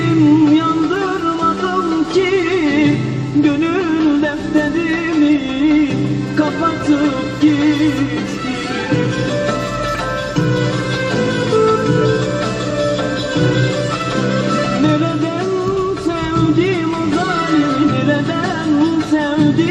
yandırmadım ki Gönül defterimi kapatıp gittim sevdim o zalimi Neden sevdim